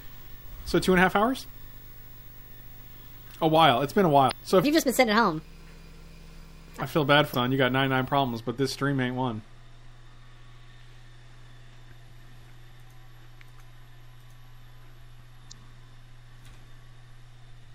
So two and a half hours? A while. It's been a while. So if you've just been sitting at home, I feel bad son. You got 99 problems, but this stream ain't one.